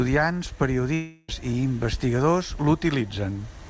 estudiants, periodistes i investigadors l'utilitzen.